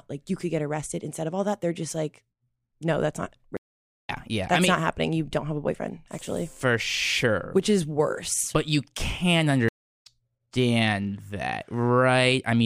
like you could get arrested instead of all that they're just like no, that's not Yeah, yeah. That's I mean, not happening. You don't have a boyfriend, actually. For sure. Which is worse. But you can understand that, right? I mean,